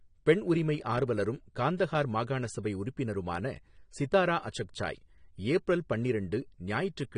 பெண் உரிமை ஆர்வலரும், காந்தஹார் மாகாண சபை உறுப்பினருமான சிதாரா அச்சக்சாய், ஏப்ரல் பன்னிரண்டு, ஞாயிற்றுக்கிழமை,